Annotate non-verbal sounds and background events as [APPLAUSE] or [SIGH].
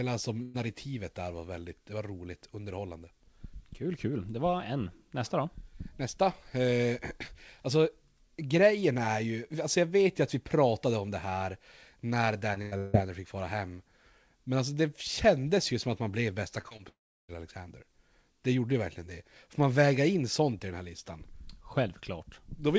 hela som narrativet där var väldigt, det var roligt, underhållande. Kul, kul. Det var en. Nästa då? Nästa. Eh, [CLEARS THROAT] alltså, grejen är ju, alltså jag vet ju att vi pratade om det här när Daniel Alexander fick fara hem. Men alltså det kändes ju som att man blev bästa kompis Alexander. Det gjorde ju verkligen det. Får man väga in sånt i den här listan? Självklart. Då vill